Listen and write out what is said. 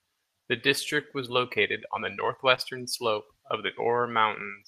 The district was located on the northwestern slope of the Ore Mountains.